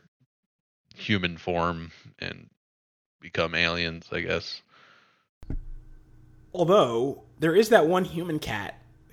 human form and become aliens, I guess. Although there is that one human cat